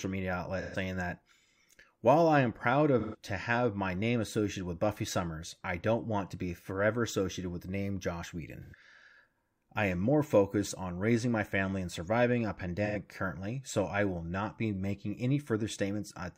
media outlet saying that while I am proud of to have my name associated with Buffy Summers, I don't want to be forever associated with the name Josh Whedon. I am more focused on raising my family and surviving a pandemic currently, so I will not be making any further statements at